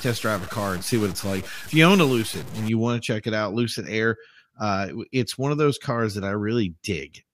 test drive a car and see what it's like. If you own a Lucid and you want to check it out, Lucid Air, uh, it's one of those cars that I really dig.